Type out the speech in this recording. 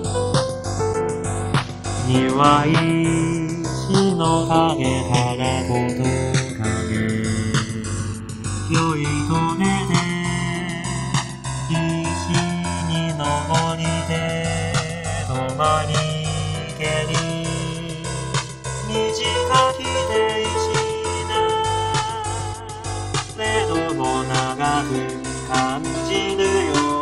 は石の影ただこと影よいとねて石に登りて止まりけり短きて石なれども長く感じるよ